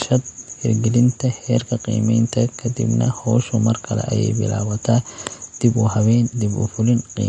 > hirgelinta> heerka qiimaynta, ka dibna hawshu mar kale ayay bilaabataa (dib u habayn> dib u fulin>